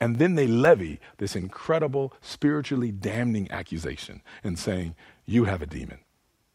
And then they levy this incredible, spiritually damning accusation and saying, you have a demon.